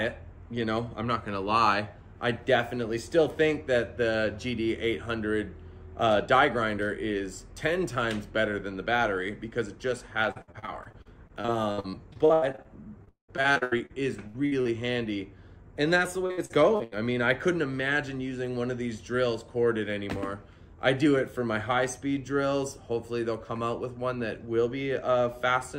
it, you know, I'm not gonna lie. I definitely still think that the GD800 uh, die grinder is 10 times better than the battery because it just has the power. Um, but the battery is really handy and that's the way it's going. I mean, I couldn't imagine using one of these drills corded anymore. I do it for my high speed drills. Hopefully they'll come out with one that will be uh, fast